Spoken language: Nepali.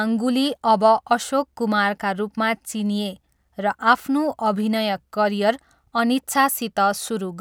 गाङ्गुली अब अशोक कुमारका रूपमा चिनिए र आफ्नो अभिनय करियर अनिच्छासित सुरु